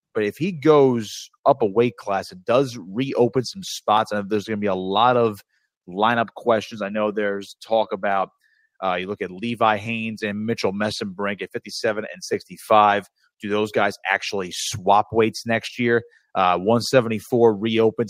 but if he goes up a weight class, it does reopen some spots. And there's going to be a lot of lineup questions. I know there's talk about uh, you look at Levi Haines and Mitchell Mesenbrink at 57 and 65. Do those guys actually swap weights next year? Uh, 174 reopens